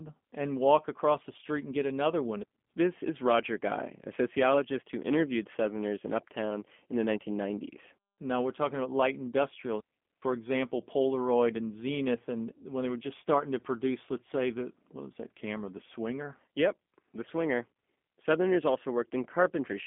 and walk across the street and get another one. This is Roger Guy, a sociologist who interviewed Southerners in Uptown in the 1990s. Now we're talking about light industrial. For example, Polaroid and Zenith, and when they were just starting to produce, let's say, the, what was that camera, the Swinger? Yep, the Swinger. Southerners also worked in carpentry